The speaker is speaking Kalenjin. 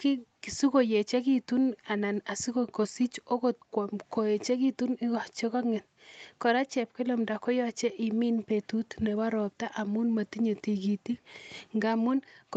sikoyechekitun anan asikosich akot koyechekitu chekang'et, Kora chepkilumta koyochei imin betut nebo ropta amun motinyei tigitik. Ngamun